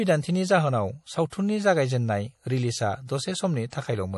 दान्थे-बिदान्थेनि जाहोनाव सावथुननि जागायजेन्नाय रिलिजआ दसे समनि थाखायल'मोन।